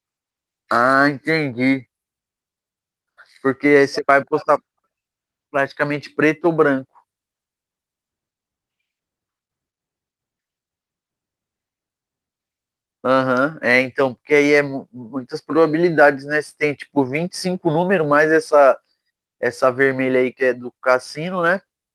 ah, entendi. Porque aí você vai postar praticamente preto ou branco. Aham, é, então, porque aí é mu- muitas probabilidades, né? Se tem tipo 25 números, mais essa, essa vermelha aí que é do cassino, né?